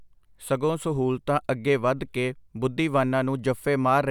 ਸਗੋਂ ਸਹੂਲਤਾਂ ਅੱਗੇ ਵਧ ਕੇ ਬੁਧੀਵਾਨਾਂ ਨੂੰ ਜੱਫੇ ਮਾਰ